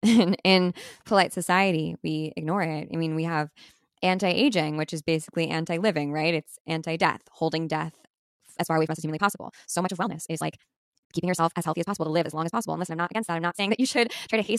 in, in polite society we ignore it i mean we have anti-aging which is basically anti-living right it's anti-death holding death as far away from us as humanly possible so much of wellness is like keeping yourself as healthy as possible to live as long as possible and listen i'm not against that i'm not saying that you should try to hasten